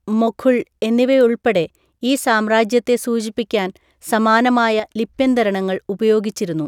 മൊഘുൾ എന്നിവയുൾപ്പെടെ ഈ സാമ്രാജ്യത്തെ സൂചിപ്പിക്കാൻ സമാനമായ ലിപ്യന്തരണങ്ങൾ ഉപയോഗിച്ചിരുന്നു.